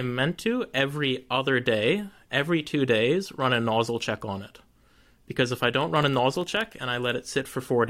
am meant to every other day, every two days, run a nozzle check on it. Because if I don't run a nozzle check and I let it sit for four